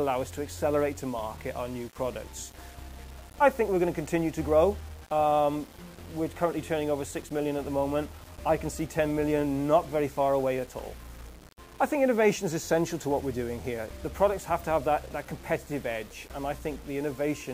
allow us to accelerate to market our new products. I think we're going to continue to grow. Um, we're currently turning over 6 million at the moment. I can see 10 million not very far away at all. I think innovation is essential to what we're doing here. The products have to have that, that competitive edge and I think the innovation